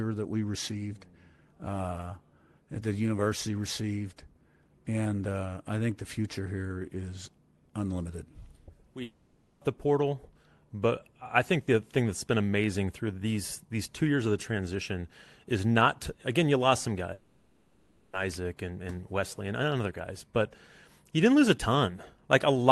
that we received, uh, that the university received, and uh, I think the future here is unlimited. We the portal, but I think the thing that's been amazing through these these two years of the transition is not to, again you lost some guys, Isaac and, and Wesley and other guys, but you didn't lose a ton. Like a lot